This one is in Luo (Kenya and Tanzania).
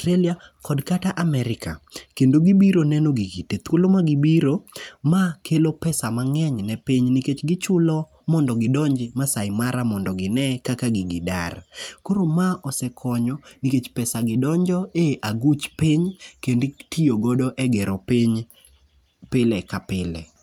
Australia kod kata America kendo gibiro neno gigi thuolo ma gibiro ma kelo pesa mang'eny ni piny nikech gichulo mondo gidonj Maasai Mara mondo gine kaka gigi dar. Koro ma osekonyo nikech pesa donjo e aguch piny kendo itiyo godo e gero piny pile ka pile.